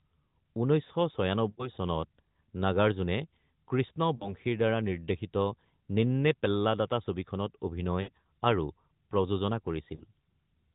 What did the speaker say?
১৯৯৬ চনত নাগাৰ্জুনে কৃষ্ণ বংশীৰ দ্বাৰা নিৰ্দ্দেশিত নিন্নে পেল্লাদাতা ছবিখনত অভিনয় আৰু প্ৰযোজনা কৰিছিল।